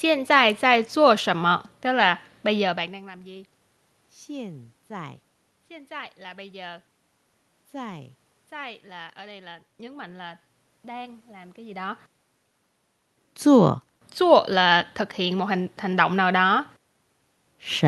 现在在做什么? Tức là bây giờ bạn đang làm gì? 现在. Hiện tại là bây giờ. Tại. Tại là ở đây là nhấn mạnh là đang làm cái gì đó. Zuo. Zuo là thực hiện một hành hành động nào đó.